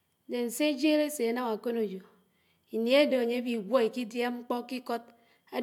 ntèn sé éjiéd ásénám ákónòjó, íní ádó ányé w’ígwó ńeídíá mkpó k’íkód